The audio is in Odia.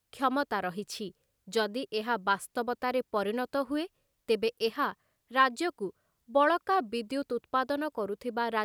କ୍ଷମତା ରହିଛି, ଯଦି ଏହା ବାସ୍ତବତାରେ ପରିଣତ ହୁଏ ତେବେ ଏହା ରାଜ୍ୟକୁ ବଳକା ବିଦ୍ୟୁତ୍‌ ଉତ୍ପାଦନ କରୁଥିବା